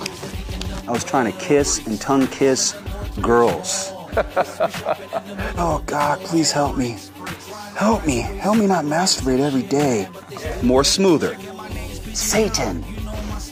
I was trying to kiss and tongue kiss girls. oh God, please help me. Help me. Help me not masturbate every day. More smoother. Satan.